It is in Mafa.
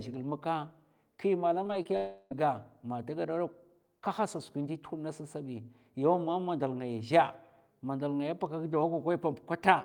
zhigil maka, ki malama kiya gwaliga gada dok ka hasa skwin ndi tuhud ngasa sabi yaw man ma'ndal ngaya zhè, ma'ndal pakak dawa kwakwai po'mbuk kata